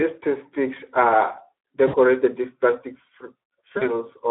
these toothpicks are decorated with plastic frills or